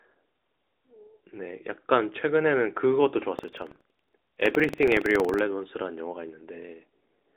네, 약간 최근에는 그것도 좋았어요, 참. Everything Everywhere All at Once라는 영화가 있는데,